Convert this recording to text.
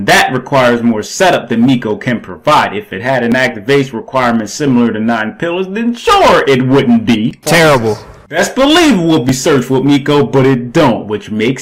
that requires more setup than Miko can provide. If it had an activation requirement similar to Nine Pillars, then sure it wouldn't be. Terrible. Best believe it will be searched with Miko, but it don't, which makes